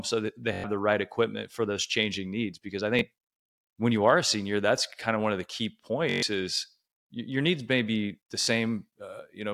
so that they have the right equipment for those changing needs because i think when you are a senior that's kind of one of the key points is your needs may be the same uh, you